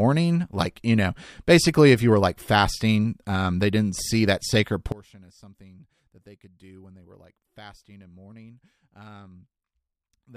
mourning like you know basically if you were like fasting um, they didn't see that sacred portion as something that they could do when they were like fasting and mourning um,